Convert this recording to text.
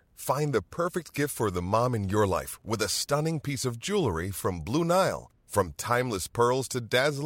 Find the perfect gift for the mom in your life with a stunning piece of jewelry from Blue Nile. From timeless pearls to dazzling